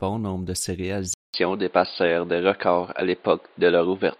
bon nombre de ces réalisations dépassèrent des records à l'époque de leur